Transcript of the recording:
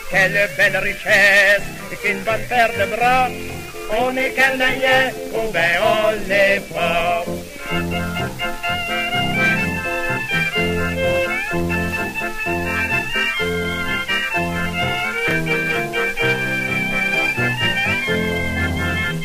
Quelle belle richesse qu'une bonne paire de bras. On est canadien, ou bien on les pas.